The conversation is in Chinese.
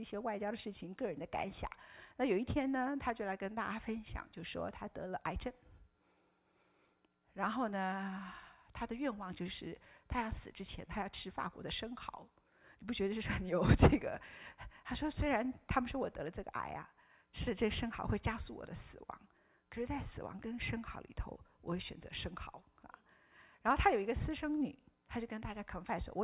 一些外交的事情，个人的感想。那有一天呢，他就来跟大家分享，就说他得了癌症，然后呢，他的愿望就是他要死之前，他要吃法国的生蚝。你不觉得这是很牛？这个，他说：“虽然他们说我得了这个癌啊，是这生蚝会加速我的死亡，可是在死亡跟生蚝里头，我会选择生蚝啊。”然后他有一个私生女，他就跟大家 confess 说：“我